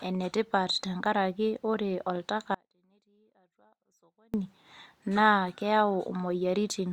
ene tipat tenkaraki ore oltaka naa keyau imoyiaritin